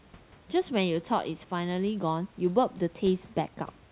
just when you thought it's finally gone you burp the taste back up